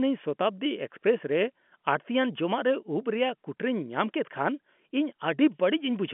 ᱤᱧ ᱥᱚᱛᱟᱵᱫᱤ ᱮᱠᱥᱯᱨᱮᱥ ᱨᱮ ᱟᱹᱲᱛᱤᱭᱟᱱ ᱡᱚᱢᱟᱜ ᱨᱮ ᱩᱯ ᱨᱮᱭᱟᱜ ᱠᱩᱴᱨᱟᱹᱧ ᱧᱟᱢ ᱠᱮᱫ ᱠᱷᱟᱱ ᱤᱧ ᱟᱹᱰᱤ ᱵᱟᱹᱲᱤᱡ ᱤᱧ ᱵᱩᱡᱷᱟᱹᱣ